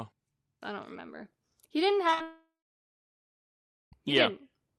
I don't remember. He didn't have yeah.